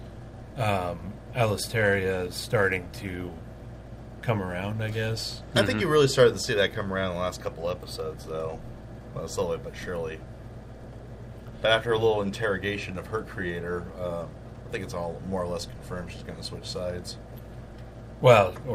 um, Alicetaria is starting to come around, I guess. I think mm-hmm. you really started to see that come around in the last couple episodes, though. Well, slowly but surely. But after a little interrogation of her creator, uh, I think it's all more or less confirmed she's going to switch sides. Well,